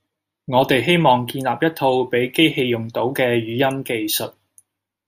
我哋希望建立一套畀機器用到嘅語音技術